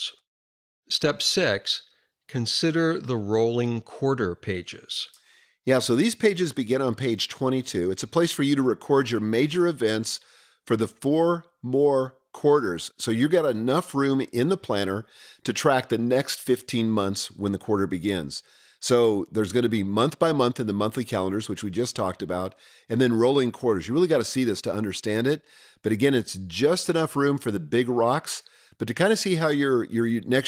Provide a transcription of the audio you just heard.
Step six consider the rolling quarter pages. Yeah, so these pages begin on page 22. It's a place for you to record your major events for the four more quarters. So you have got enough room in the planner to track the next 15 months when the quarter begins. So there's going to be month by month in the monthly calendars, which we just talked about, and then rolling quarters. You really got to see this to understand it. But again, it's just enough room for the big rocks, but to kind of see how your your next